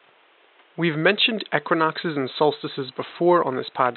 We've mentioned equinoxes and solstices before on this